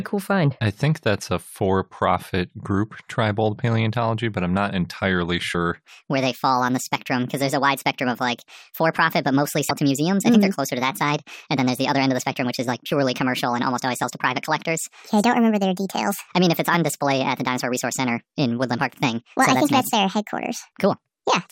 cool find. I think that's a for profit group, Triebold Paleontology, but I'm not entirely sure where they fall on the spectrum because there's a wide spectrum of like for profit, but mostly sell to museums. I mm-hmm. think they're mm-hmm. closer to that side. And then there's the other end of the spectrum, which is like purely commercial and almost always sells to private collectors. Yeah, I don't remember their details. I mean, if it's on display at the Dinosaur Resource Center in Woodland Park, thing. Well, so I think nice. that's their headquarters. Cool yeah, it's